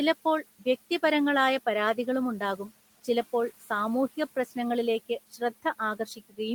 ചിലപ്പോള്‍ വ്യക്തിപരങ്ങളായ പരാതികളുമുണ്ടാകും, ചിലപ്പോള്‍ സാമൂഹിക പ്രശ്നങ്ങളിലേക്ക് ശ്രദ്ധ ആകര്‍ഷിക്കുകയും